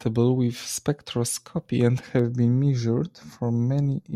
with spectroscopy and have been measured for many